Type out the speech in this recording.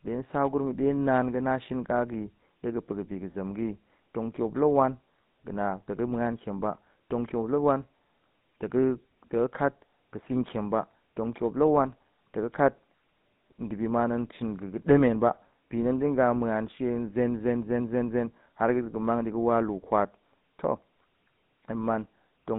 ɗe sa ɗe naan ga̱ na shin ka ga̱ yi, ɗe ga̱ pa̱ ga̱ bi ga̱ zem ga̱ yi. Tong tiop la wan, ga̱ na tong ga̱ muan tiem ba, tong tiop la wan tong ga̱ kat ga̱ sa̱ tiem ba, tong tiop la wan, ta̱ ga̱ kat ndibi ma tong shin ga̱ ga̱ ɗemen ba, bi tong ɗinga muan she zen zen zen zen zen har ga̱ ga̱ mang di ga̱ wa lu kwat. To hen man tong